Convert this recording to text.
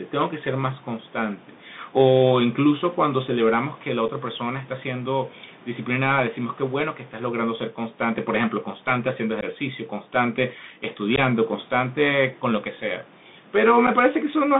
tengo que ser más constante. O incluso cuando celebramos que la otra persona está siendo disciplinada, decimos que bueno que estás logrando ser constante. Por ejemplo, constante haciendo ejercicio, constante estudiando, constante con lo que sea. Pero me parece que eso no